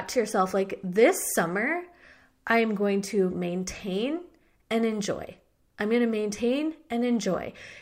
to yourself like, "This summer, I am going to maintain and enjoy. I'm going to maintain and enjoy."